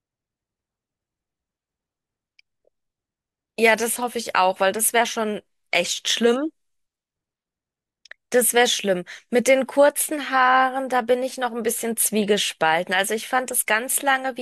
ja, das hoffe ich auch, weil das wäre schon echt schlimm. Das wäre schlimm. Mit den kurzen Haaren, da bin ich noch ein bisschen zwiegespalten. Also ich fand es ganz lange, wie